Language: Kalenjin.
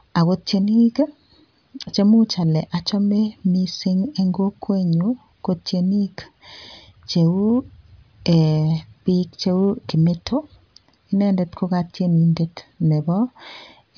ako tienik chemuch ale achame mising en kokwenyu ko tienik cheu biik cheu kimeto inendet ko katienindet nebo